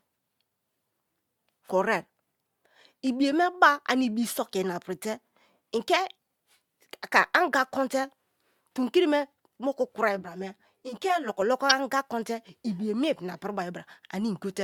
koriè ibiye me ab anni ibi so kè ina pritè inke anya kote tonkiri me moku kuroai bra me ike loko loko anga kou te ibiye mie ina pri bai bra ane ingotè